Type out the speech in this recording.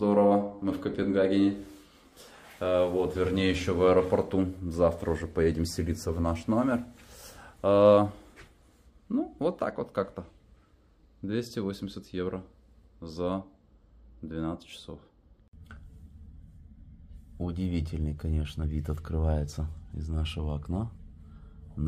здорово, мы в Копенгагене. Э, вот, вернее, еще в аэропорту. Завтра уже поедем селиться в наш номер. Э, ну, вот так вот как-то. 280 евро за 12 часов. Удивительный, конечно, вид открывается из нашего окна. На